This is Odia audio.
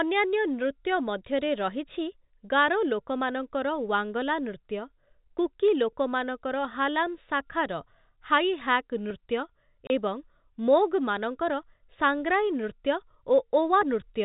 ଅନ୍ୟାନ୍ୟ ନୃତ୍ୟ ମଧ୍ୟରେ ରହିଛି ଗାରୋ ଲୋକମାନଙ୍କର ୱାଙ୍ଗଲା ନୃତ୍ୟ, କୁକି ଲୋକମାନଙ୍କର ହାଲାମ୍‌ ଶାଖାର ହାଇ ହାକ୍‌ ନୃତ୍ୟ ଏବଂ ମୋଗ୍‌ମାନଙ୍କର ସାଂଗ୍ରାଇ ନୃତ୍ୟ ଓ ଓୱା ନୃତ୍ୟ